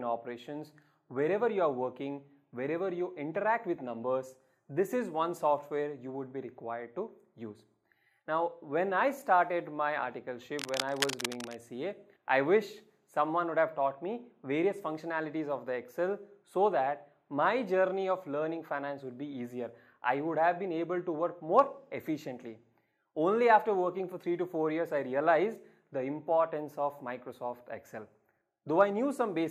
operations, wherever you are working, wherever you interact with numbers, this is one software you would be required to use. Now when I started my articleship, when I was doing my CA, I wish someone would have taught me various functionalities of the Excel so that my journey of learning finance would be easier. I would have been able to work more efficiently. Only after working for 3 to 4 years I realized the importance of Microsoft Excel. Though I knew some